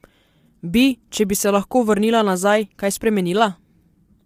Bi, če bi se lahko vrnila nazaj, kaj spremenila?